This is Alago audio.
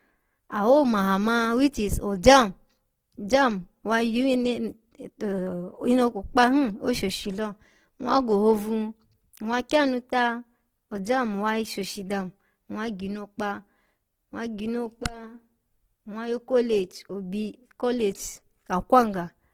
awo maha ma which is o jamb-jamb wa inokpa him oshoshi lo nwwa gohovu, nwwa kyanu ta o jamb wa shoshi damnwwa ginokpa, nwa yo college obi, college akwanga,